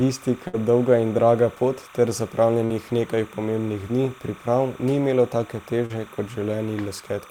logistika, dolga in draga pot ter zapravljenih nekaj pomembnih dni priprav ni imelo take teže kot želeni lesket